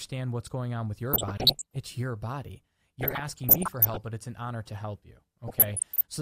understand what's going on with your body. It's your body. You're asking me for help, but it's an honor to help you. Okay. So